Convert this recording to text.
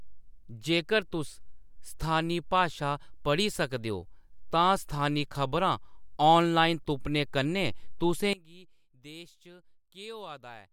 जेकर तुस स्थानी भाशा पढ़ी सकदे ओ, तां स्थानी खबरां ऑनलाइन तुप्पने कन्नै तुसें गी देश च केह्‌‌ होआ दा